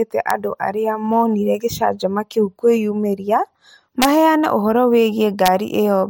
andũ arĩa monire gĩcanjama kĩu kũĩyumĩria, maheane ũhoro wĩgiĩ ngari ĩyo